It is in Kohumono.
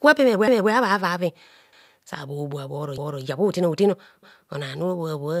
aka pema egbe abhava sabhobhoa bhoro yabho bhoten a’hoten onor ani obhoa abhoa